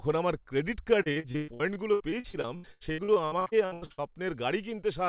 যখন আমার ক্রেডিট কার্ডে যে পয়েন্টগুলো পেয়েছিলাম সেগুলো আমাকে আমার স্বপ্নের গাড়ি কিনতে